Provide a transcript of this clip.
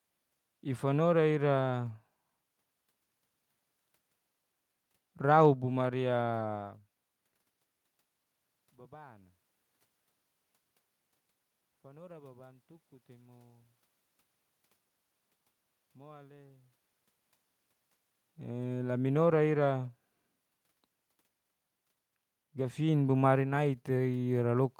ifanora ira rau bo mari a baban a fanora baban tuku tei mo, mo le e laminora ira gafin bo mari nai tei ira loka